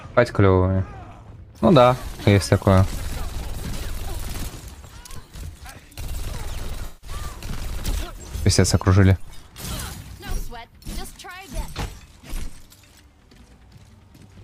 Спать клево. Ну да, есть такое. Писец окружили.